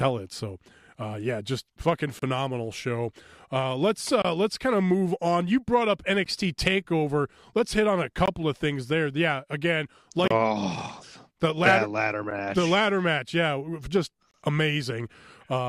tell it. So, uh, yeah, just fucking phenomenal show. Uh, let's uh, let's kind of move on. You brought up NXT Takeover. Let's hit on a couple of things there. Yeah, again, like. Oh. The ladder, ladder, match. The ladder match, yeah. Just amazing.